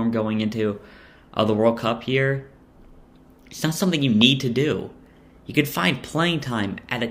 going into uh, the World Cup here. It's not something you need to do. You could find playing time at a